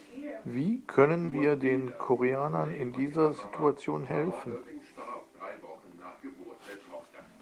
Wie können wir den Koreanern in dieser Situation helfen?